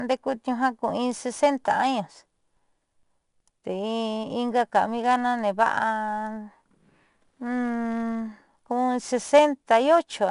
nde'ekuniu in sesenta años tee ingaka amiga na neeva'a sesenta y ocho